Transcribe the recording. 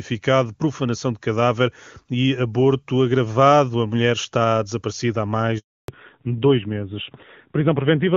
qualificado, profanação de cadáver e aborto agravado. A mulher está desaparecida há mais dois meses. Prisão preventiva